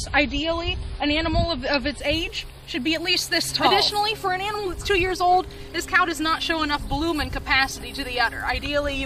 Ideally, an animal of, of its age should be at least this tall. Additionally, for an animal that's two years old, this cow does not show enough and capacity to the udder. Ideally, you